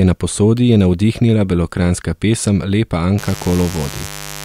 na posodi je navdihnila belokranjska pesem Lepa Anka kolo vodi.